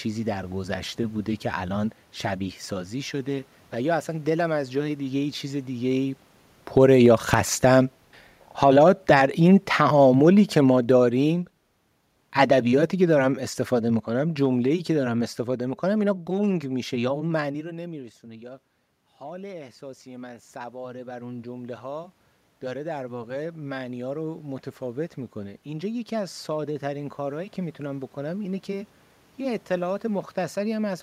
چیزی در گذشته بوده که الان شبیه سازی شده و یا اصلا دلم از جای دیگه چیز دیگه پر یا خستم حالا در این تعاملی که ما داریم ادبیاتی که دارم استفاده میکنم جمله‌ای که دارم استفاده میکنم اینا گونگ میشه یا اون معنی رو نمیرسونه یا حال احساسی من سواره بر اون جمله ها داره در واقع معنی ها رو متفاوت میکنه اینجا یکی از ساده ترین کارهایی که میتونم بکنم اینه که یه اطلاعات مختصری هم از